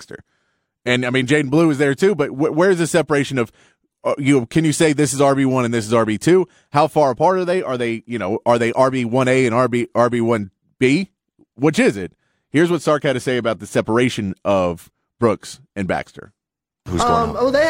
And I mean, Jaydon Blue is there too, but wh- where's the separation of uh, you know, can you say this is RB one and this is RB two? How far apart are they? Are they you know are they RB one A and RB RB one B? Which is it? Here's what Sark had to say about the separation of Brooks and Baxter who's going um, Oh, they